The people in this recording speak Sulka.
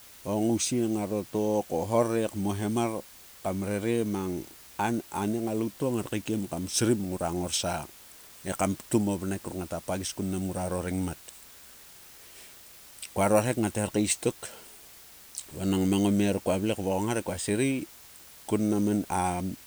O ngause ngra took, ohore ekmohemar kam rere mang ane ngaelaut to ngar kaikiem kam srim ngara ngor sang, he kam ptum ovnek ruk ngata pagis kun mnam ngruaro rengmat. Kuaro rhek ngat her kais tok, vanang nang omio ruk kua vle sirei kun mnam